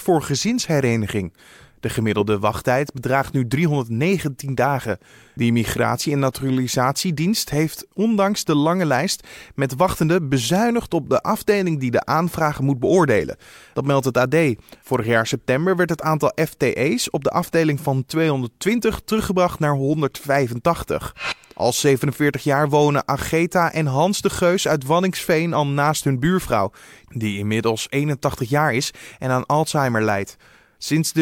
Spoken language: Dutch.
voor gezinshereniging. De gemiddelde wachttijd bedraagt nu 319 dagen. De Migratie- en Naturalisatiedienst heeft ondanks de lange lijst met wachtenden bezuinigd op de afdeling die de aanvragen moet beoordelen. Dat meldt het AD. Vorig jaar september werd het aantal FTE's op de afdeling van 220 teruggebracht naar 185. Als 47 jaar wonen Ageta en Hans de Geus uit Wanningsveen al naast hun buurvrouw, die inmiddels 81 jaar is en aan Alzheimer lijdt. Sinds de